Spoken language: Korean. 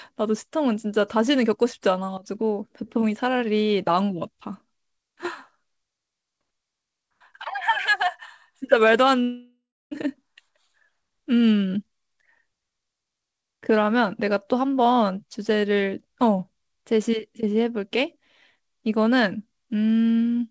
나도 시통은 진짜 다시는 겪고 싶지 않아가지고, 두통이 차라리 나은 것 같아. 진짜 말도 안 음, 그러면 내가 또 한번 주제를, 어, 제시, 제시해볼게. 이거는, 음,